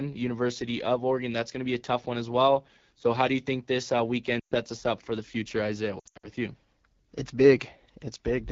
University of Oregon. That's going to be a tough one as well. So, how do you think this uh, weekend sets us up for the future, Isaiah? We'll start with you. It's big. It's big.